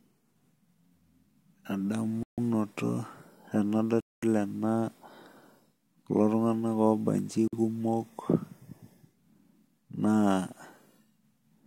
endamunoto tenadol ena kulo tung'anak oobanchi kumok naa